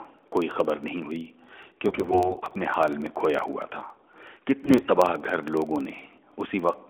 कोई खबर नहीं हुई क्योंकि वो अपने हाल में खोया हुआ था कितने तबाह घर लोगों ने उसी वक्त